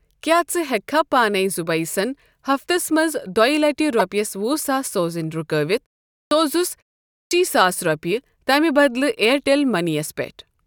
کیٛاہ ژٕ ہیکِہ کھہ پانٕے زُبیَٖسن ہفتس منٛز دۄیہِ لٹہ رۄپیَس وُہ ساس سوزٕنۍ رُکٲوِتھ سوزُس ژتجی ساس رۄپیہِ تمِہ بدلہٕ اِیَرٹیٚل مٔنی یَس پیٹھ؟